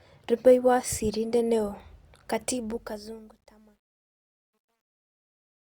Rupeiywot sirindet neoo-Khatibu Kazungu 10. Wizara nepo koik